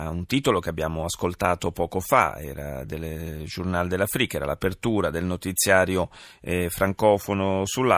un titolo che abbiamo ascoltato poco fa, era del Journal dell'Africa, era l'apertura del notiziario eh, francofono